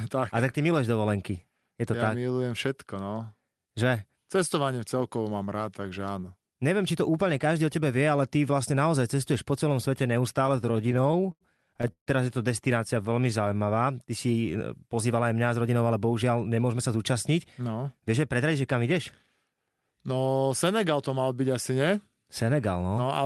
tak. A tak ty miluješ dovolenky. Je to ja tak? milujem všetko, no. Že? Cestovanie celkovo mám rád, takže áno. Neviem, či to úplne každý o tebe vie, ale ty vlastne naozaj cestuješ po celom svete neustále s rodinou aj teraz je to destinácia veľmi zaujímavá. Ty si e, pozývala aj mňa s rodinou, ale bohužiaľ nemôžeme sa zúčastniť. No. Vieš, že predraj, že kam ideš? No, Senegal to mal byť asi, nie? Senegal, no. No, ale